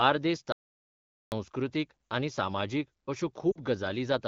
बार्देस संस्कृतीक आनी सामाजीक अश्यो खूब गजाली जातात.